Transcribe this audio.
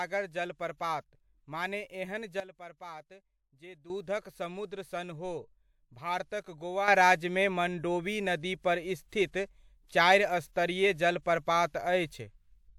जलप्रपात, माने एहन जलप्रपात, जे दूधक समुद्र सन हो, भारतक गोवा राज्यमे मण्डोवी नदी पर स्थित चारि स्तरीय जलप्रपात अछि।